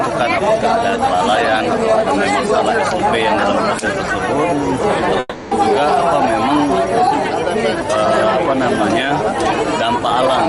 menentukan ada kelalaian atau memang salah SOP yang dalam proses tersebut juga apa memang eh, apa namanya dampak alam